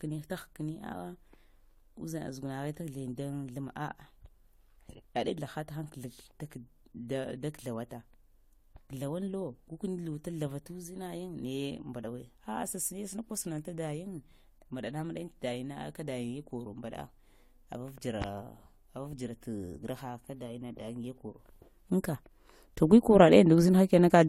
zlaghkəni'ta həgkəni a'a uz-zugnaghe t'zləgh daŋ zləma a'a yaɗe zləha'ta həŋ kə zlawafta kəzlawanlo gukəni luta zləvat uzinayiŋ naye mbaɗa-weɗa a'a sa səne sɛnab'ta ka dayiŋ m'ɗanaa-niɗa't dayiŋ-na kə dayiŋ ye-koro mbaɗa a-vaf'dzraa avaf dzra't grahaghaka dayiŋ-na ye koro anka to gu koraɗa-ya nda uzinha kena ka